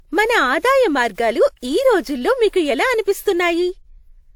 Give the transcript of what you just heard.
మన ఆదాయ మార్గాలు ఈ రోజుల్లో మీకు ఎలా అనిపిస్తున్నాయి?